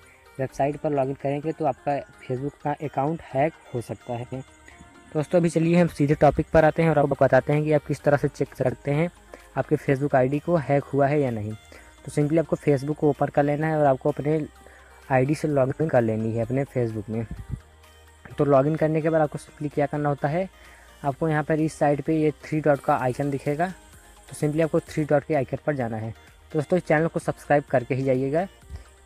website पर login करेंगे तो आपका फेसबुक का अकाउंट हैक हो सकता है दोस्तों अभी चलिए हम सीधे टॉपिक पर आते हैं और आपको बताते हैं कि आप किस तरह से चेक कर सकते हैं आपके फेसबुक आईडी को हैक हुआ है या नहीं तो सिंपली आपको फेसबुक को ओपन कर लेना है और आपको अपने आईडी से लॉगिन कर लेनी है अपने फेसबुक में तो लॉगिन करने के बाद आपको सिंपली क्या करना होता है आपको यहाँ पर इस साइड पर ये थ्री डॉट का आइकन दिखेगा तो सिंपली आपको थ्री डॉट के आइकन पर जाना है दोस्तों चैनल को सब्सक्राइब करके ही जाइएगा